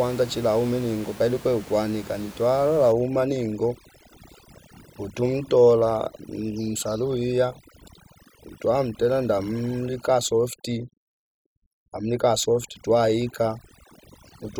kwanza chila umi ningoka kwaile utwa nika nitwa lola uma ningo utu mtola mmsaluia utwa mtelanda mmlika softi amnika softi twaika utwa